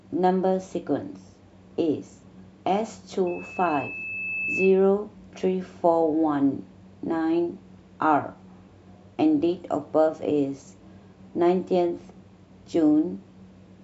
number sequence is S two five zero three four one nine R and date of birth is nineteenth June